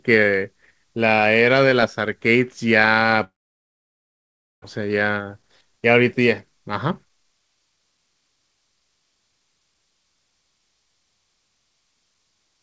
porque la era de las arcades ya, O sea, ya, ya ahorita ya, ajá.